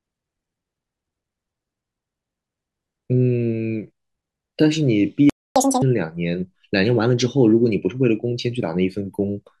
嗯，但是你毕业生签证两年，两年完了之后，如果你不是为了工签去打那一份工，